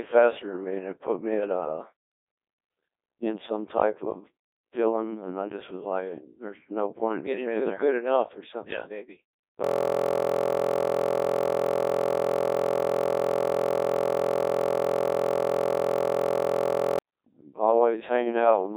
faster than me, and it put me at a in some type of feeling, and I just was like, "There's no point." you didn't feel there. good enough, or something, yeah, maybe. Probably. always hanging out with my